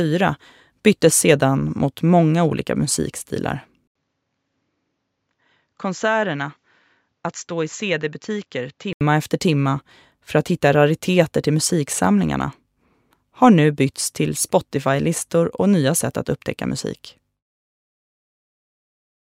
94, byttes sedan mot många olika musikstilar. Konserterna, att stå i CD-butiker timma efter timma för att hitta rariteter till musiksamlingarna, har nu bytts till Spotify-listor och nya sätt att upptäcka musik.